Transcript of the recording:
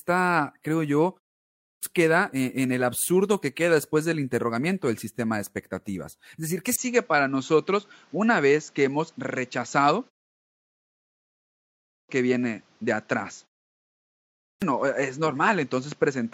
esta, creo yo, búsqueda eh, en, el absurdo que queda después del interrogamiento del sistema de expectativas. Es decir, ¿qué sigue para nosotros una vez que hemos rechazado que viene de atrás? bueno, es normal entonces presentarnos